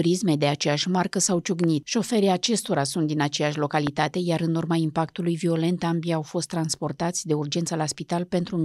de aceeași marcă s-au ciugnit. Șoferii acestora sunt din aceeași localitate, iar în urma impactului violent ambii au fost transportați de urgență la spital pentru